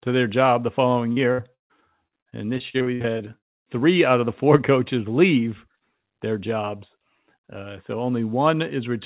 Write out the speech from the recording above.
to their job the following year. And this year we've had three out of the four coaches leave their jobs. Uh, so only one is